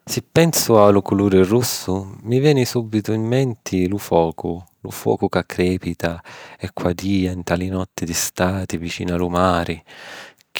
Si pensu a lu culuri russu, mi veni sùbitu in menti lu focu. Lu focu ca crèpita e quadìa nni li notti di stati, vicinu a lu mari.